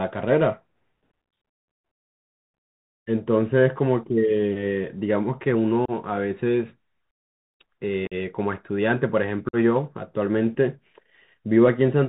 la carrera. Entonces, como que, digamos que uno a veces, eh, como estudiante, por ejemplo, yo actualmente Vivo aquí en Santa